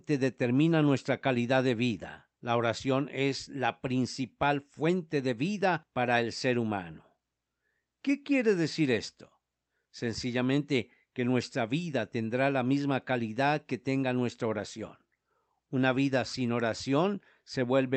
determina nuestra calidad de vida, la oración es la principal fuente de vida para el ser humano. ¿Qué quiere decir esto? Sencillamente que nuestra vida tendrá la misma calidad que tenga nuestra oración. Una vida sin oración se vuelve